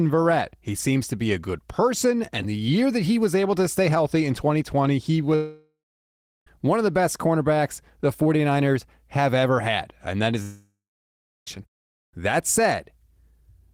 Verrett. He seems to be a good person, and the year that he was able to stay healthy in 2020, he was One of the best cornerbacks the 49ers have ever had, and that is That said,